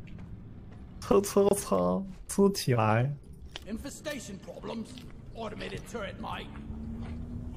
车车车，吃起来！